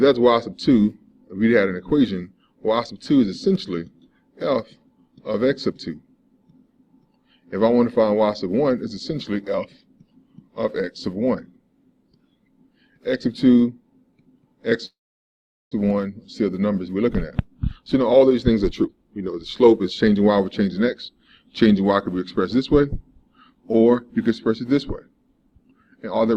that's y sub 2, if we had an equation, y sub 2 is essentially f of x sub 2. If I want to find y sub 1, it's essentially f of x sub 1. x sub 2, x sub 1, still the numbers we're looking at. So you know all these things are true. You know the slope is changing y over changing x. Changing y could be expressed this way, or you could express it this way. And all that